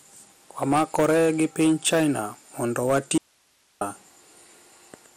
Wamakore gi piny China mondo watii